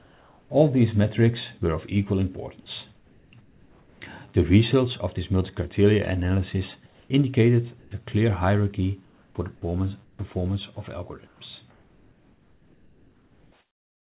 All these metrics were of equal importance. The results of this multi-criteria analysis indicated a clear hierarchy for the performance of algorithms.